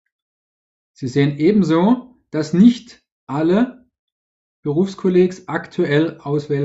Sie sehen ebenso, dass nicht alle Berufskollegs aktuell auswählbar